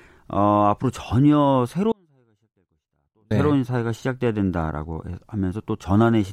어, 앞으로 전혀 새로운 네. 새로운 사회가 시작돼야 된다라고 하면서 또 전환의